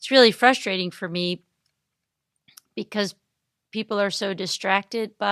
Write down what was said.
it's really frustrating for me because people are so distracted